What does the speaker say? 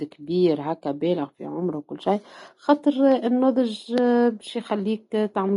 كبير هكا بالغ في عمرو وكل شي ، خاطر النضج باش يخليك تعمل